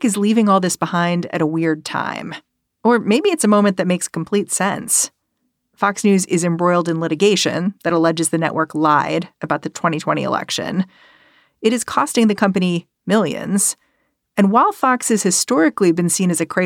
is leaving all this behind at a weird time. Or maybe it's a moment that makes complete sense. Fox News is embroiled in litigation that alleges the network lied about the 2020 election. It is costing the company millions. And while Fox has historically been seen as a cradle